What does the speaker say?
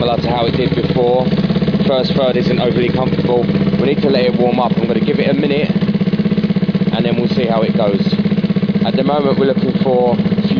to how it did before first third isn't overly comfortable. We need to let it warm up. I'm going to give it a minute and then we'll see how it goes. At the moment we're looking for